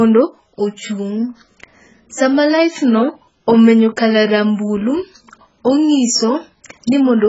mondo ochung'. Sama light no omenyo colour rambulu, ong'iso ni mondo